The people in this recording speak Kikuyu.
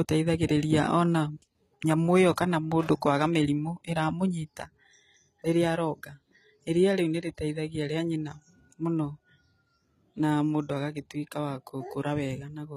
nĩgũteithagĩrĩria ona, nyamũ ĩyo kana mũndũ kwaga mĩrimũ, ĩramũnyita, rĩrĩa aronga, iria rĩu nĩrĩteithagia rĩa nyina, mũno, na mũndũ agagĩtuĩka wa gũkũra wega na,